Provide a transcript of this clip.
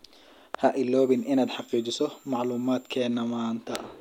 Ha iloobin inaad xaqiijiso macluumaadkena manta.